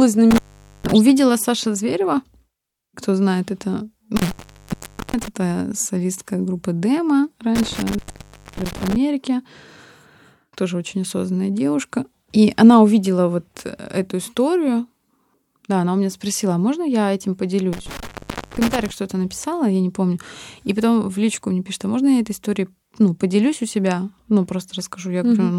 знаменитой однажды. Увидела Саша Зверева. Кто знает, это ну, это солистка группы Дема раньше, Америке, тоже очень осознанная девушка. И она увидела вот эту историю, да, она у меня спросила, «А можно я этим поделюсь? что-то написала, я не помню, и потом в личку мне пишет, а можно я этой историей, ну, поделюсь у себя, ну, просто расскажу. Я говорю, ну,